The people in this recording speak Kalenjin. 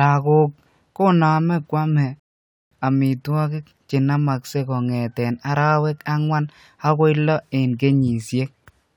Lagok koname komee omitwogik chenamaksee kong'eten arawek angwan akoi loo eng kenyisiek